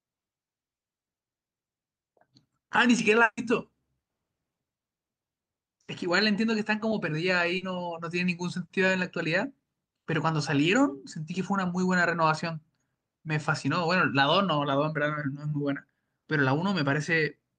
Ah, ni siquiera la has visto. Es que igual entiendo que están como perdidas ahí, no, no tiene ningún sentido en la actualidad. Pero cuando salieron, sentí que fue una muy buena renovación. Me fascinó. Bueno, la 2 no, la 2 en verdad no no es muy buena. Pero la uno me parece